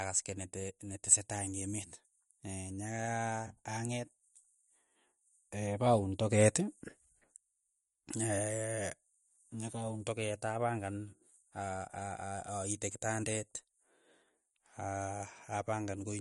akas kei nete netesetai eng' emet, nyakang'et pauun toket, nyakauun toket apang'an a- a- a- aaite kitandet, aapangan koinyu